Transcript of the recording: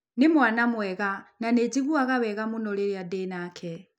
Nĩ mwana mwega na nĩ njiguaga wega mũno rĩrĩa ndĩ nake.